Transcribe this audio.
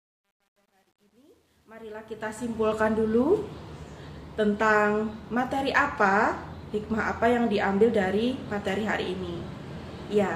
BK pada hari ini, marilah kita simpulkan dulu tentang materi apa, hikmah apa yang diambil dari materi hari ini. Ya,